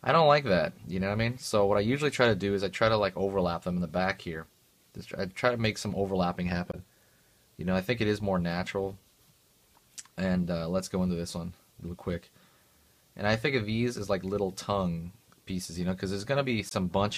I don't like that. You know what I mean? So what I usually try to do is I try to like overlap them in the back here. Just I try to make some overlapping happen. You know, I think it is more natural. And uh, let's go into this one real quick. And I think of these as like little tongue pieces, you know, because there's going to be some bunching